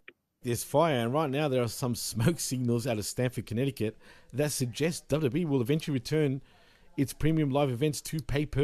there's fire, and right now there are some smoke signals out of Stamford, Connecticut, that suggest WWE will eventually return its premium live events to pay per